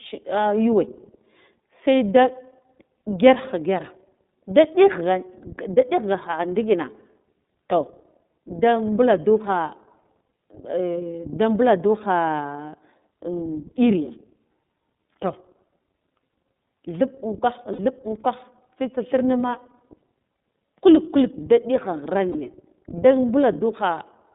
yuwe saida ngyarakha gyara da dighga da dighgakha ndikina toh da bulendikha da bulandukha iri toh ɗhub unghwagh dhulb unghwagh fitsa thirnma kuluk kuluk da ɗighga rami da